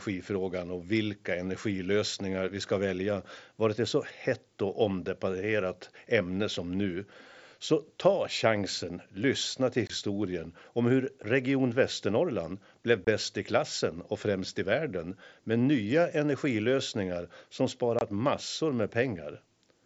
energifrågan och vilka energilösningar vi ska välja varit ett så hett och omdebatterat ämne som nu. Så ta chansen, lyssna till historien om hur Region Västernorrland blev bäst i klassen och främst i världen med nya energilösningar som sparat massor med pengar.